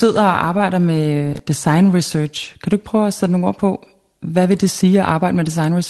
sidder og arbejder med design research. Kan du ikke prøve at sætte nogle ord på, hvad vil det sige at arbejde med design